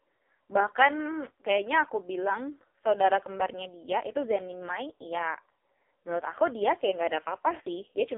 bahkan kayaknya aku bilang saudara kembarnya dia itu Zenin Mai ya menurut aku dia kayak nggak ada apa-apa sih dia cuma